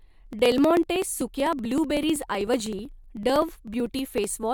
del Monte सुक्या ब्लूबेरीजऐवजी Dove beauty face wash